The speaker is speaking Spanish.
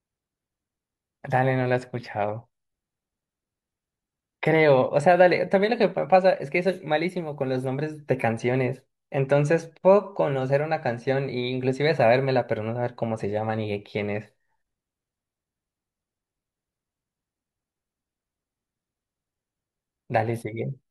Dale, no la he escuchado. Creo. O sea, dale. También lo que pa- pasa es que soy malísimo con los nombres de canciones. Entonces puedo conocer una canción e inclusive sabérmela, pero no saber cómo se llama ni de quién es. Dale, sigue.